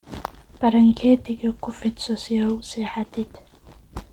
Baranketika kufidhso si aa uusexatid.